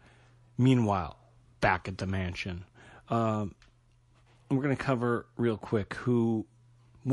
"Meanwhile, Back at the Mansion." Um, we're going to cover real quick who,